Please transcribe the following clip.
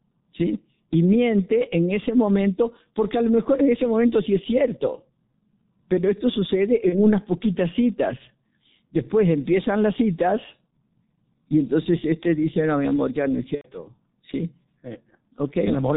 sí, y miente en ese momento, porque a lo mejor en ese momento sí es cierto, pero esto sucede unas poquitas citas. Después empiezan las citas y entonces este dice, no, mi amor, ya no es cierto, ¿sí? Okay. a lo mejor